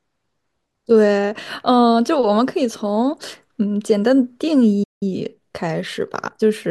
对，嗯，就我们可以从嗯简单的定义开始吧，就是